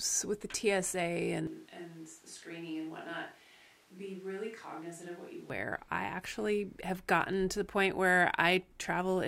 with the TSA and and the screening and whatnot, be really cognizant of what you wear. I actually have gotten to the point where I travel